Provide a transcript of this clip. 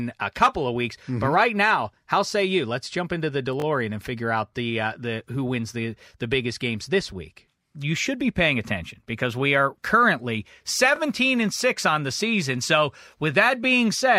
a couple of weeks. Mm-hmm. But right now, how say you? Let's jump into the DeLorean and figure out the uh, the who wins the the biggest games this week. You should be paying attention because we are currently 17 and 6 on the season. So, with that being said,